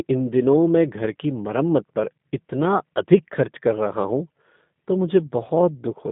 इन दिनों मैं घर की मरम्मत पर इतना अधिक खर्च कर रहा हूँ तो मुझे बहुत दुख